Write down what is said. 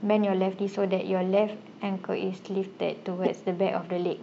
bend your left so that your left ankle is lifted towards the back of the leg